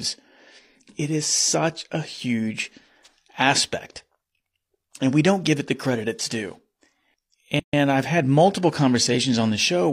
it is such a huge aspect. And we don't give it the credit it's due. And I've had multiple conversations on the show